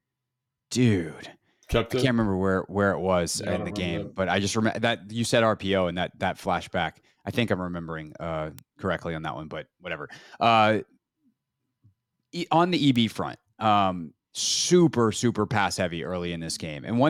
dude, Kept I can't remember where where it was yeah, in the game, that. but I just remember that you said RPO and that that flashback. I think I'm remembering uh, correctly on that one, but whatever. Uh, e- on the EB front, um, super super pass heavy early in this game, and one